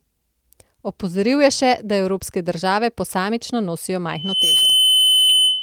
Opozoril je še, da evropske države posamično nosijo majhno težo.